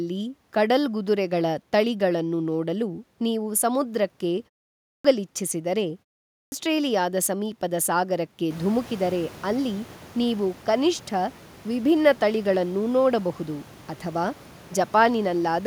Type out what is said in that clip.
ಕಡಲ್ಗುದುರೆಗಳ ತಳಿಗಳನ್ನು ನೋಡಲು ನೀವು ಸಮುದ್ರಕ್ಕೆ ಹೋಗಲಿಚ್ಛಿಸಿದರೆ ಆಸ್ಟ್ರೇಲಿಯಾದ ಸಮೀಪದ ಸಾಗರಕ್ಕೆ ಧುಮುಕಿದರೆ ಅಲ್ಲಿ ನೀವು ಕನಿಷ್ಠ ವಿಭಿನ್ನ ತಳಿಗಳನ್ನು ನೋಡಬಹುದು, ಅಥವಾ ಜಪಾನಿನಲ್ಲಾದರೆ